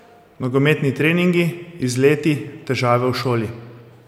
Nogometni treningi, izleti, težave v šoli.